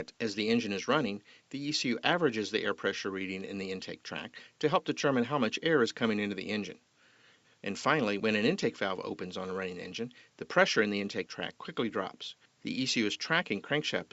as the engine is running, the ECU averages the air pressure reading in the intake track to help determine how much air is coming into the engine. And finally, when an intake valve opens on a running engine, the pressure in the intake track quickly drops. The ECU is tracking crankshaft